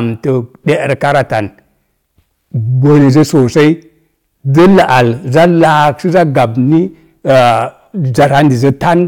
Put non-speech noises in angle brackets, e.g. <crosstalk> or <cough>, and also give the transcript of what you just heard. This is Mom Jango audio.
kamtə de'rəka rattan, <unintelligible> zə so̱o̱sai. Dəlla al za laak sə za gab ni aa, <unintelligible>